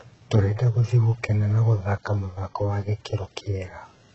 Tũrenda gũthiĩ gũkena na gũthake mũthako wa gĩkĩro kĩega."